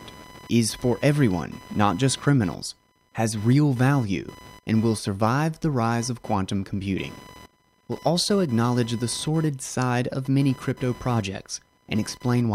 is for everyone, not just criminals, has real value, and will survive the rise of quantum computing. We'll also acknowledge the sordid side of many crypto projects and explain